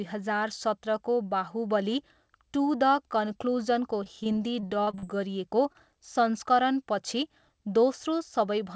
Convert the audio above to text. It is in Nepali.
हजार सत्रको बाहुबली टू द कन्क्लुजनको हिन्दी डब गरिएको संस्करणपछि, दोस्रो सबैभन्दा